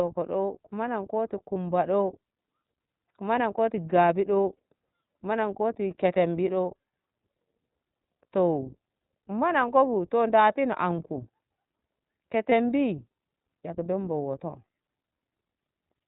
shokoɗo monankoti kumbaɗo monankoti gabiɗo monankoti ketembiɗo to mo nan ko bu to ndati na anko ketembi eka domba oto